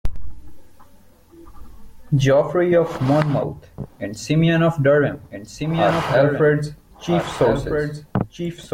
Geoffrey of Monmouth and Simeon of Durham are Alfred's chief sources.